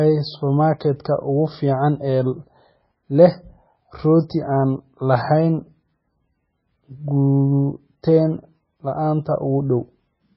supermarket-ka ugu fiican ee leh rooti aan lahayn gluten-la'aanta u dhow